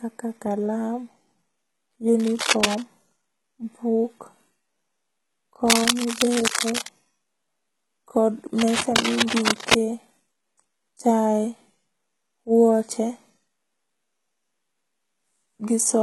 kaka kalam, uniform, buk, kom mibete kod mesa mindike. Tie, wuoche gi